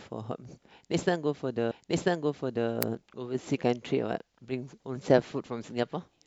for next time go for the oversea country what bring ownself food from Singapore